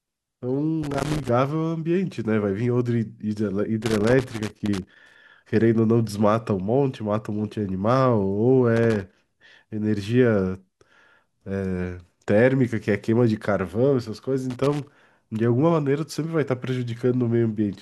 É um amigável ao ambiente, né? Vai vir outra hid- hidrelé- hidrelétrica que, querendo ou não, desmata um monte, mata um monte de animal, ou é energia é, térmica, que é queima de carvão, essas coisas. Então, de alguma maneira, tu sempre vai estar prejudicando o meio ambiente.